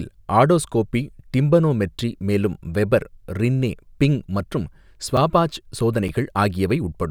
Otoscopy, tympanometry, மேலும் Weber, Rinne, Bing மற்றும் Schwabach சோதனைகள் ஆகியவை உட்படும்.